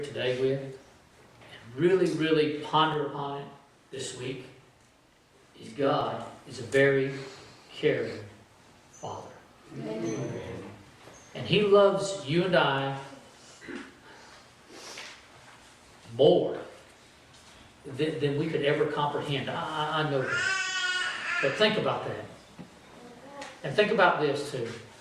today with, and really, really ponder upon it this week, is God is a very caring Father. Amen. And He loves you and I more than, than we could ever comprehend. I, I know that. But think about that. And think about this too.